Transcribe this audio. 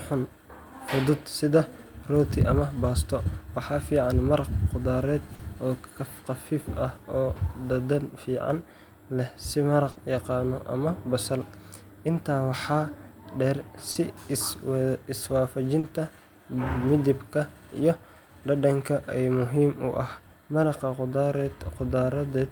suxuun fudud sida rooti ama baasto, waxaa fiican maraq khudradeed oo khafiif ah oo dhadhan fiican leh sida maraq yaanyo ama basal. Intaa waxaa dheer, is-waafajinta midabka iyo dhadhanka ayaa muhiim u ah: maraq khudradeed